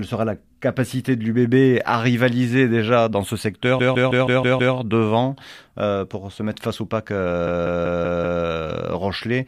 sera la capacité de l'UBB à rivaliser déjà dans ce secteur devant euh, pour se mettre face au pack euh, Rochelet